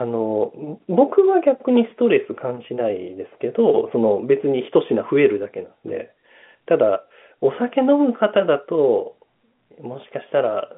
の、僕は逆にストレス感じないですけど、その別に一品増えるだけなんで。ただ、お酒飲む方だと、もしかしたら、